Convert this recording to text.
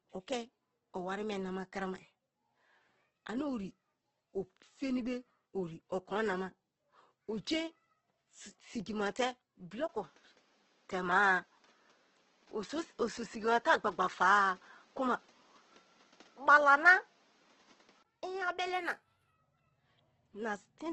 oke owari me nama kramai ane ori fenibe okorinama o jein sigmate block teme-a, o so sigimate agbagbe fe-a kuma bala na, inya bele na, na sin